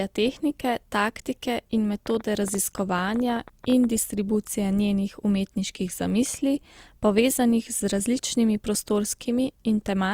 tehnike, taktike in metode raziskovanja in distribucije njenih umetniških zamisli, povezanih z različnimi prostorskimi in